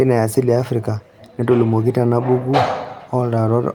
easili e afrika netolimuoki tena buku ooutarot